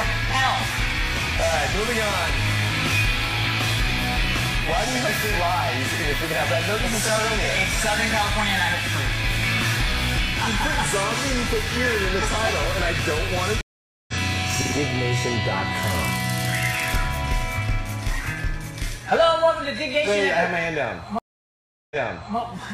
health. All right, moving on do this is Southern, it's Southern California and I have fruit. You put zombie, you put ear in the title, and I don't want to Diggnation.com. Hello and welcome to Diggnation. Wait, I have my hand down. What,